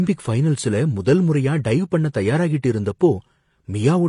Olympic ஃபைனல்ஸ்ல முதல் முறையா டைவ் பண்ண தயாராகிட்டு இருந்தப்போ மியாவோட